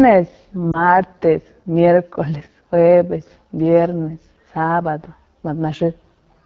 martes, miercoles, jueves, viernes, sabado, mëd nëxë.